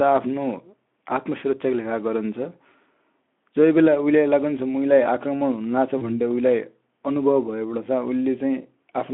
आफ्नो आत्मसुरक्षाकि लेखा गरन्छ। जै बेला लागन्छ मुइलाइ आक्रमण हुन्लाछ भन्डे अनुभव भयापछा यउइले चाइ आफ्नो